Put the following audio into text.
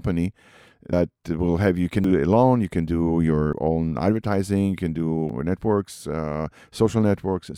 company that will have you can do alone you can do your own advertising you can do networks uh, social networks